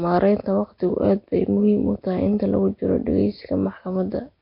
Maareynta waqtigu aad bay muhiim u tahay inta lagu jiro dhageysiga maxkamadda.